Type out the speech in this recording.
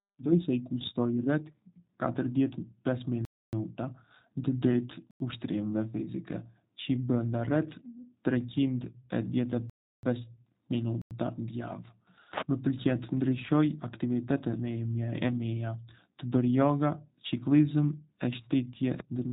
Mendoj se i kushtoj rreth dizet e pes minuta ndë ditë ushtrimeve fizike, që bëjndë rreth treqind-dhjetë epes minuta ndë javë. Më pëlqen të ndryshoj aktivitetet e mia, të bërë yoga, çiklizëm e shëtitje ndë